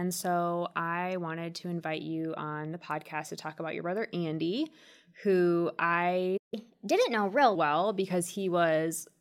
And so I wanted to invite you on the podcast to talk about your brother Andy, who I didn't know real well because he was,